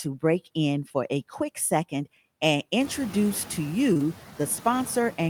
to break in for a quick second and introduce to you the sponsor and